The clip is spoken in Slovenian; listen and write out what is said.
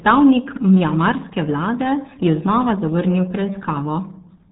Predstavnik mjanmarske vlade je znova zavrnil preiskavo.